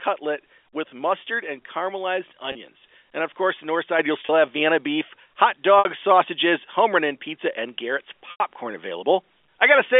cutlet with mustard and caramelized onions. And of course, the north side, you'll still have Vienna beef, hot dog sausages, homerun pizza, and Garrett's popcorn available. I gotta say,